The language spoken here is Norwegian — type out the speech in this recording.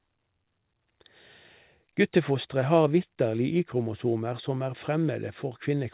Guttefostre har vitterlig y-kromosomer som er fremmede for